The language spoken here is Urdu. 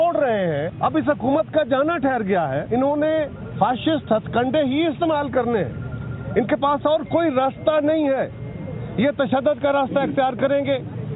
چھوڑ رہے ہیں اب اس حکومت کا جانا ٹھہر گیا ہے انہوں نے فاشسٹ ہتھ کنڈے ہی استعمال کرنے ہیں ان کے پاس اور کوئی راستہ نہیں ہے یہ تشدد کا راستہ اختیار کریں گے